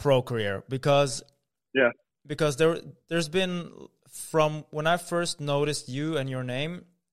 pro career because yeah, because there there's been from when I first noticed you and your name,